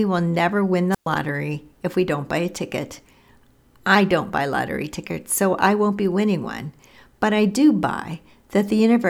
will never win the lottery if we don't buy a ticket. I don't buy lottery tickets, so I won't be winning one. But I do buy that the universe